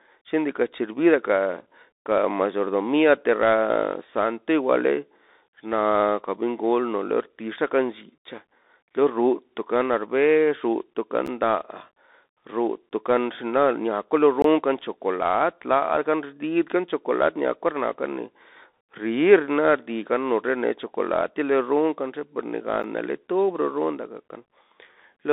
lleni kan chelbia ka mallordomia terra santi waḻe naꞌ ka bin golno ler rtix̱aꞌ kan chicha lo rru toka nal berxu to kandaꞌ rro tokan xnaꞌ nia kolor rrun kan chocolatlə ḻa gan did chocolatlə nia korna korni xrir na diiga no gano rene chocolate ḻe rrunka nlle bene gaṉa ḻe tubr rronda gaga kan lo